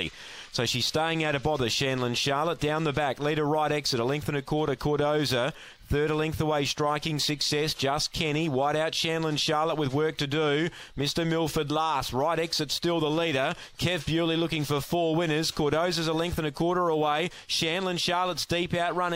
So she's staying out of bother, Shanlin Charlotte. Down the back, leader right exit, a length and a quarter, Cordoza. Third a length away, striking success. Just Kenny. Wide out Shanlin Charlotte with work to do. Mr. Milford last. Right exit still the leader. Kev Bewley looking for four winners. Cordoza's a length and a quarter away. Shanlin Charlotte's deep out running